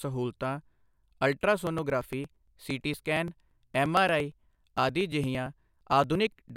ਸਹੂਲਤਾਂ, ultrasonography, CT scan, MRI ਆਦਿ ਜਿਹੀਆਂ ਆਧੁਨਿਕ